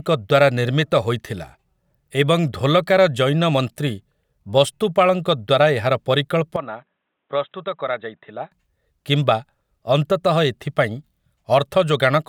ଦ୍ୱାରା ନିର୍ମିତ ହୋଇଥିଲା ଏବଂ ଧୋଲକା ର ଜୈନ ମନ୍ତ୍ରୀ ବସ୍ତୁପାଳଙ୍କ ଦ୍ୱାରା ଏହାର ପରିକଳ୍ପନା ପ୍ରସ୍ତୁତ କରାଯାଇଥିଲା କିମ୍ବା ଅନ୍ତତଃ ଏଥିପାଇଁ ଅର୍ଥଯୋଗାଣ